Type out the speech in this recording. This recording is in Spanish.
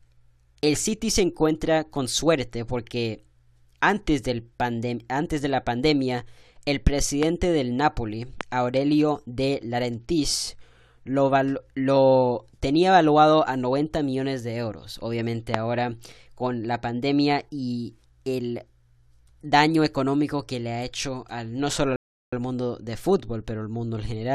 El City se encuentra con suerte porque antes, del antes de la pandemia, el presidente del Napoli, Aurelio de Larentis, lo, lo, tenía evaluado a 90 millones de euros. Obviamente ahora con la pandemia y el daño económico que le ha hecho al, no solo al mundo de fútbol, pero al mundo en general,